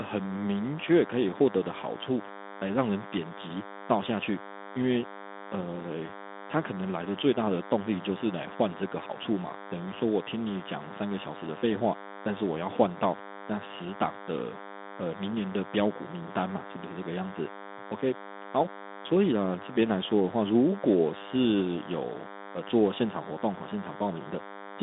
很明确可以获得的好处来让人点击报下去，因为呃，他可能来的最大的动力就是来换这个好处嘛，等于说我听你讲三个小时的废话，但是我要换到那十档的。呃，明年的标股名单嘛，是不是这个样子？OK，好，所以呢，这边来说的话，如果是有呃做现场活动哈，现场报名的，基